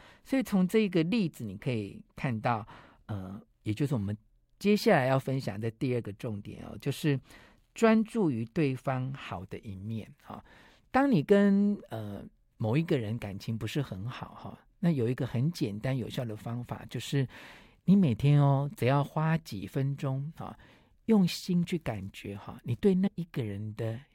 所以从这个例子，你可以看到，呃，也就是我们接下来要分享的第二个重点哦，就是专注于对方好的一面哈，当你跟呃某一个人感情不是很好哈。那有一个很简单有效的方法，就是你每天哦，只要花几分钟啊，用心去感觉哈，你对那一个人的